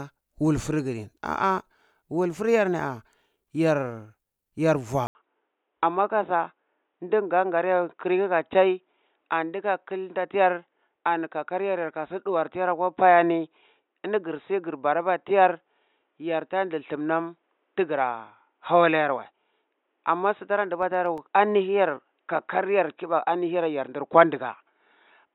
wulful giri? Aa wulfur yar ni ah, yar vua amma kasa ndin nganga yar kir lika chai an dika kuta tiyar an kakaryar kasu ɗuwar tiyar a kwa paya ni ini gir si gir ba raba tiyar, yar ta di thum nam ti gra hau layar wei amma su tara dubu dar anihiyar kakayam kibaku anihi yar yar ndir kwandiga